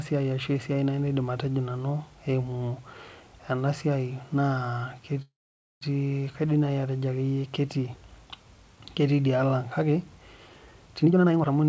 enaidim atejo eyimu ena siai naa ketii kaidim atejo ketii edialo ang kake tenijo aing'or